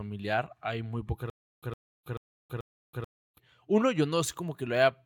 familiar hay muy poca Uno, yo no sé como que lo haya